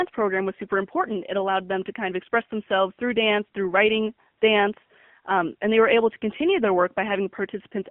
program was super important. It allowed them to kind of express themselves through dance, through writing dance. Um, and they were able to continue their work by having participants